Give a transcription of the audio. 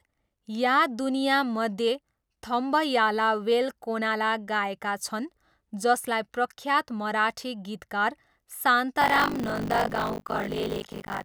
''या दुनियामध्ये थम्बयाला वेल कोनाला'' गाएका छन् जसलाई प्रख्यात मराठी गीतकार शान्तराम नन्दगाउँकरले लेखेका